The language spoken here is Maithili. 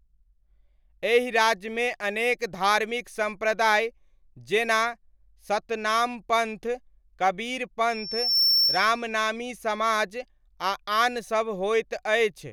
एहि राज्यमे अनेक धार्मिक सम्प्रदाय जेना सतनामपन्थ, कबीरपन्थ, रामनामी समाज आ आनसभ होइत अछि।